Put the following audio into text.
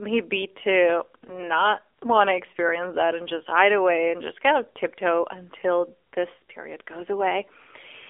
may be to not want to experience that and just hide away and just kind of tiptoe until this period goes away,